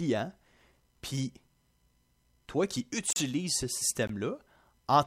client, puis toi qui utilises ce système-là,